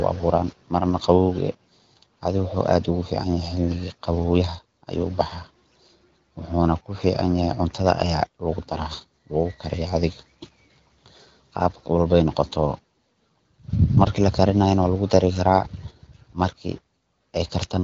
u aburan wuxu aad ogu fican yahya u ku baxa qabowha wuxuna ku fican yahay wxa lagu dara cuntada mise lagu kariya qab walbo eey noqoto marki lakiranaya wa lagu dari kara marka eey kartana